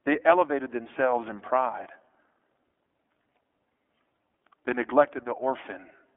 They elevated themselves in pride. They neglected the orphan.